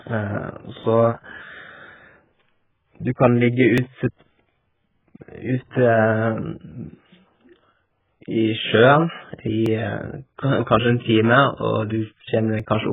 Så du kan ligge ute ute i sjøen i en kan kanskje en time, og du kjeme deg kanskje